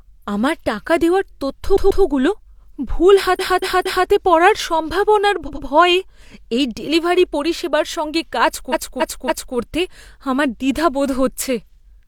আমার টাকা দেওয়ার তথ্যগুলো ভুল হাতে পড়ার সম্ভাবনার ভয়ে এই ডেলিভারি পরিষেবার সঙ্গে কাজ করতে আমার দ্বিধাবোধ হচ্ছে।